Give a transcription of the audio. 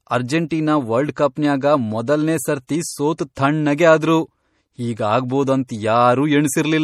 Argentina world ಕಪ್ನ್ಯಾಗ ಮೊದಲ್ನೇ ಸರ್ತಿ ಸೋತ್ ಥಣ್ಣಗೇ ಆದ್ರು.. ಹೀಗಾಗ್ಭೌದ್ ಅಂತ್ ಯಾರೂ ಎಣಸಿರ್ಲಿಲ್ಲ.